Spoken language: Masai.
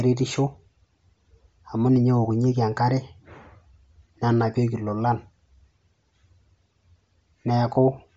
keretisho amu ninye eokunyieki enkare nenapieki ilolan neeku